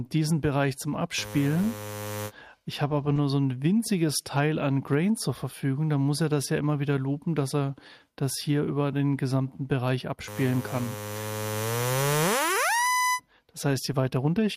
diesen Bereich zum Abspielen. Ich habe aber nur so ein winziges Teil an Grain zur Verfügung. Dann muss er das ja immer wieder loben, dass er das hier über den gesamten Bereich abspielen kann. Das heißt, je weiter runter ich